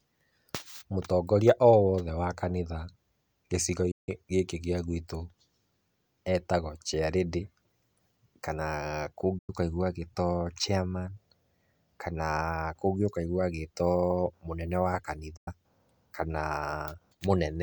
Mũtongoria o wothe wa kanitha gĩcigo-inĩ gĩkĩ gĩa gwitũ etagwo chairlady kana kũngĩ ũkaigua agĩtwo Chairman, kana kũngĩ ũkaigua agĩtwo mũnene wa kanitha kana mũnene.